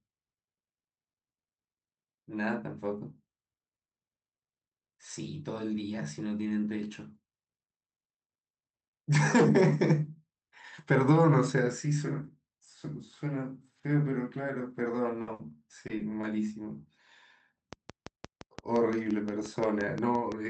Nada, tampoco. Sí, todo el día, si no tienen techo. Perdón, o sea, sí suena, su- suena feo, pero claro, perdón, no. Sí, malísimo. Horrible persona. No,